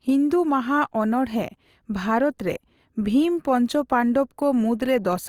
ᱦᱤᱱᱫᱩ ᱢᱟᱦᱟ ᱚᱱᱚᱸᱲᱦᱮ ᱵᱷᱟᱨᱚᱛ ᱨᱮ ᱵᱷᱤᱢ ᱯᱚᱧᱪᱚᱯᱟᱱᱰᱚᱵ ᱠᱚ ᱢᱩᱫᱽᱨᱮ ᱫᱚᱥᱟᱨ